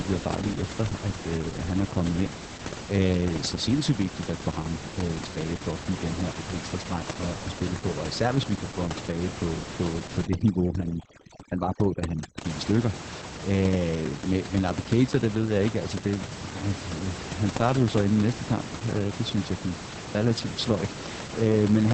bliver farlige efter, at, øh, at han er kommet ind. Øh, så sindssygt vigtigt at få ham øh, tilbage for at give den her ekstra streng at, at spille på, og især hvis vi kan få ham tilbage på, på, på det niveau, han, han var på, da han gik i stykker. Øh, men, men Abikator, det ved jeg ikke, altså det, han startede jo så inden næste kamp, øh, det synes jeg gik relativt sløjt, øh, men